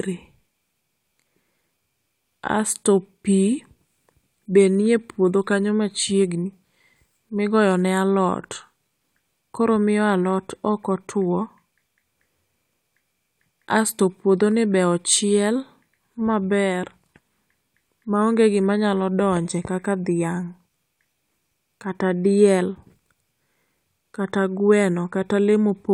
Asto pi be niye puodho kanyo machiegni, migoyo ne alot, koro miyo alot okotuo, asto puodho ni be ochiel maber maonge gima nyalo donje. Kaka dhiang', kata diel, kata gweno, kata lee mopogore